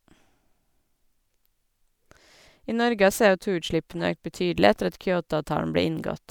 I Norge har CO2-utslippene økt betydelig etter at Kyoto-avtalen ble inngått.